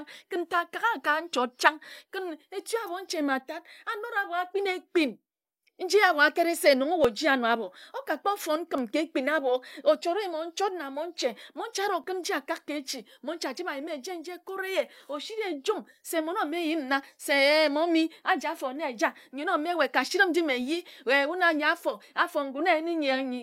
kin ta akak a ka nchord chang kin echi abon nche matad a anora abor akpin ne ekpin nji abor akere se nong wue oji anor abor okpor ofon nkim keekpin abor ochore mmon nchord na monche arokun se akak ke echi monchea chibe ayime eje nji ekori ye osiriye njum se ome nyim na se. mommy aji afor nne eja nyen ome wae ka sirin nji mme nyi wae wun a anne afor afor ngun ayine nyi enyi